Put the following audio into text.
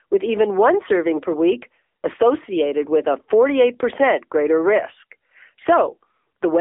with even one serving per week associated with a 48% greater risk. So, the way